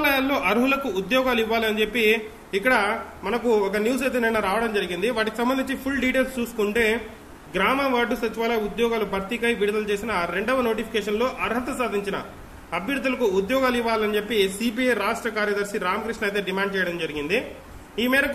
సచివాలయాల్లో అర్హులకు ఉద్యోగాలు ఇవ్వాలి అని చెప్పి ఇక్కడ మనకు ఒక న్యూస్ అయితే నిన్న రావడం జరిగింది వాటికి సంబంధించి ఫుల్ డీటెయిల్స్ చూసుకుంటే గ్రామ వార్డు సచివాలయ ఉద్యోగాలు భర్తీకై విడుదల చేసిన రెండవ నోటిఫికేషన్లో అర్హత సాధించిన అభ్యర్థులకు ఉద్యోగాలు ఇవ్వాలని చెప్పి సిపిఐ రాష్ట్ర కార్యదర్శి రామకృష్ణ అయితే డిమాండ్ చేయడం జరిగింది ఈ మేరకు